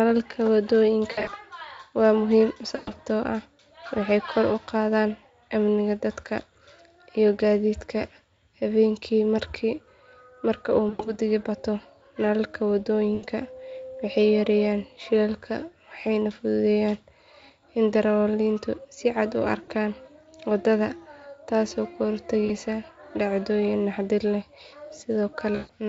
Nalalka waddooyinka waa muhiim sababtoo ah waxay kor u qaadaan amniga dadka iyo gaadiidka habeenkii marka uu mugdigu bato nalalka waddooyinka waxay yareeyaan shilalka waxayna fududeeyaan in darawaliintu si cad u arkaan waddada taasoo ka hortagaysa dhacdooyin naxdin leh sidoo kale